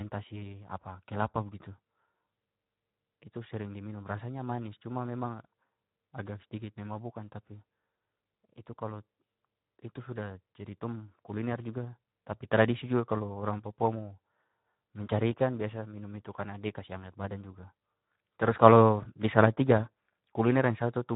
fermentasi kelapa begitu. Itu sering diminum. Rasanya manis cuma memang agak sedikit memabukkan tapi itu kalau- itu sudah jadi tong kuliner juga. Tapi tradisi juga, kalo orang papua mo mencari ikan biasa minum itu karena dia kasih hangat badan juga. Trus kalau di salatiga kuliner yang sa tahu tu